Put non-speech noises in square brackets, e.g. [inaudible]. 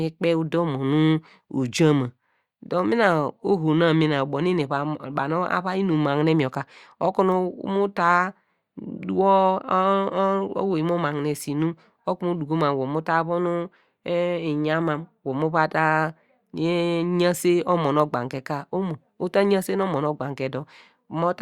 mi kpe ude omo nu oja ma, dor nuna oho na ubo nu eni eva mon banu avai lnum magnem yor ka okunu muta wor [hesitation] ubo ewey mo magnese lnum okunu mu duko wor mu, mu ta von iya mam wor muva ta yanse omo nu ogbanke ka omo, uta yanse omo nu ogbanke dor mo